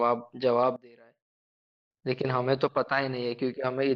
जवाब जवाब दे रहा है लेकिन हमें तो पता ही नहीं है क्योंकि हमें